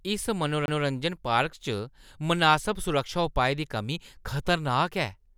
इस मनोरंजन पार्क च मनासब सुरक्षा उपाएं दी कमी खतरनाक ऐ।